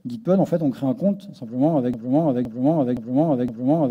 Gitpod, en fait, on crée un compte simplement avec